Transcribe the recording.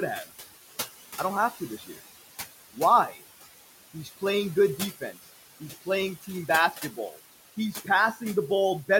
have. I don't have to this year. Why? He's playing good defense. He's playing team basketball. He's passing the ball better